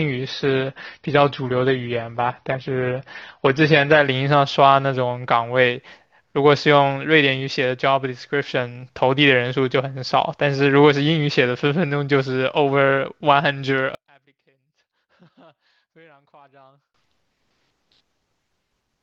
语是比较主流的语言吧，但是我之前在领英上刷那种岗位，如果是用瑞典语写的 job description，投递的人数就很少，但是如果是英语写的，分分钟就是 over one hundred applicant，非常夸张。